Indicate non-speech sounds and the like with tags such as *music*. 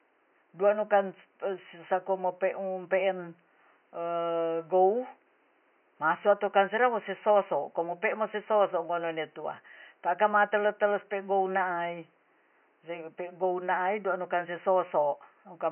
dua no kan *unintelligible* sakowmopeu peen *hesitation* gou maso tukan sera mosesoso komope mosesoso kwanenotua taakanmatelo-telo speugonaai zepugonaai donokasesoso